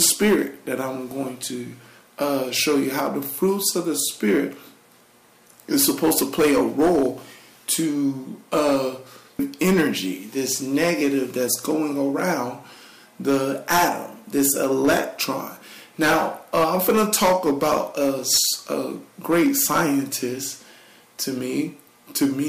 spirit that I'm going to uh, show you how the fruits of the spirit is supposed to play a role to uh, energy, this negative that's going around the atom, this electron. Now, uh, I'm going to talk about a, a great scientist to me, to me